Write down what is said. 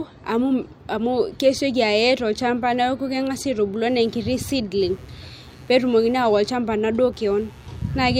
amu kesioki aye tolchampa neeku keng'asi aitubulu anaa enkiti seedling peetumokini ashomo awa. Olchampa naaduo keon naa